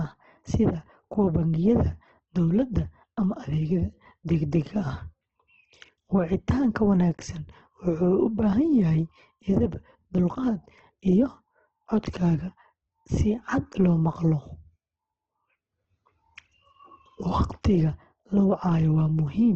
ah sida kuwa bangiyada, dowladda ama adeegyada degdegga ah. Wicitaanka wanaagsan wuxuu u baahan yahay edeb, dulqaad, iyo in codkaaga si cad loo maqlo. Waqtiga la wacayo waa muhiim.